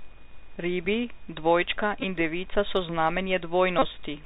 Ribi, dvojčka in devica so znamenje dvojnosti.